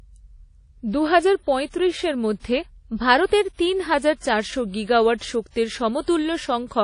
দুহাজার পঁয়ত্রিশের মধ্যে ভারতের তিন হাজার চারশো গিগাওয়াট শক্তির সমতুল্য সংখ্যক